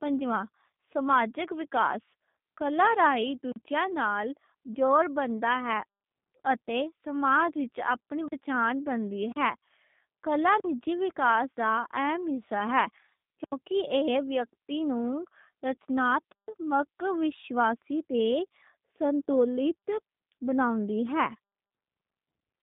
سماجک وکاس کلا رائیں دوجیاں نال جوڑ بندا ہے اتے سماج وچ اپنی پہچان بن دی ہے۔ کلا نجی وکاس دا اہم حصہ ہے، کیوں جو ایہ ویکتی نوں رچناتمک، وشواسی تے سنتُلیت بناؤن دی ہے۔